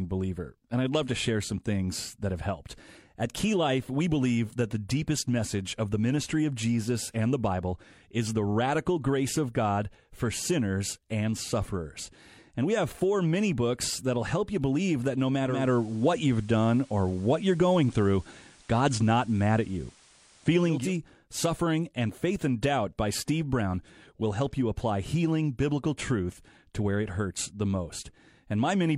believer, and I'd love to share some things that have helped. At Key Life, we believe that the deepest message of the ministry of Jesus and the Bible is the radical grace of God for sinners and sufferers. And we have four mini books that'll help you believe that no matter what you've done or what you're going through, God's not mad at you. Feeling Guilty, Suffering, and Faith and Doubt by Steve Brown will help you apply healing biblical truth to where it hurts the most. And my mini